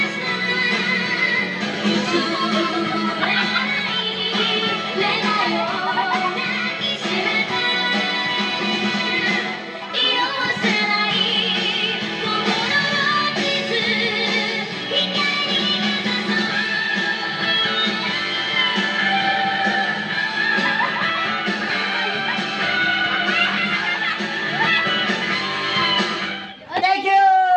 Thank you.